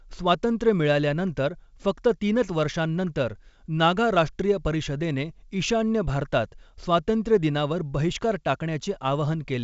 स्वातंत्र्य मिळाल्यानंतर फक्त तीनच वर्षांनंतर, नागा राष्ट्रीय परिषदेने ईशान्य भारतात स्वातंत्र्यदिनावर बहिष्कार टाकण्याचे आवाहन केले.